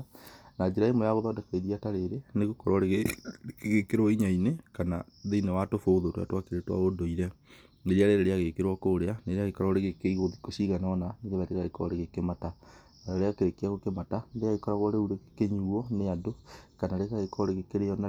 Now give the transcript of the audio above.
na njĩra ĩmwe ya gũthondeka iria ta rĩrĩ nĩ gũkorwo rĩgĩgĩkĩrwo inya-inĩ kana thĩ-inĩ wa tũbũthũ tũrĩa twakĩrĩ twa ũndũire. Iria rĩrĩ rĩagĩkĩrwo kũrĩa, nĩ rĩagĩkoragwo rĩgĩkĩigwo thikũ cigana ũna, nĩgetha rĩgagĩkorwo rĩgĩkĩmata, narĩo rĩakĩrĩkia gũkĩmata, nĩ rĩagĩkoragwo rĩu rĩgĩkĩnyuo nĩ andũ kana rĩgagĩkorwo rĩgĩkĩrĩo